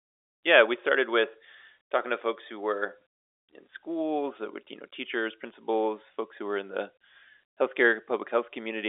yeah, we started with talking to folks who were in schools, uh, with you know teachers, principals, folks who were in the healthcare, public health community.